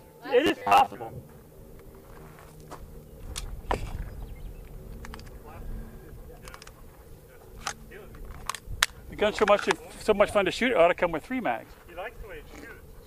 Last it is possible. The gun's so much so much fun to shoot. It ought to come with three mags.